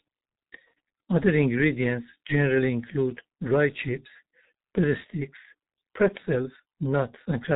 Other ingredients generally include rye chips, breadsticks, pretzels, nuts and